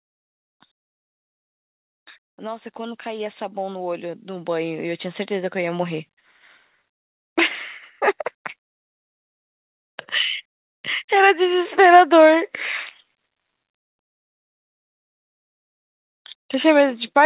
Nossa, quando caía sabão no olho no banho, eu tinha certeza que eu ia morrer. Era desesperador. Tu tinha medo de